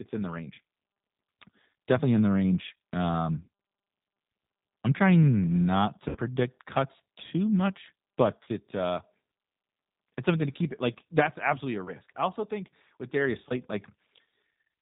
it's in the range. Definitely in the range. Um, I'm trying not to predict cuts too much, but it uh, it's something to keep it like that's absolutely a risk. I also think with Darius Slate, like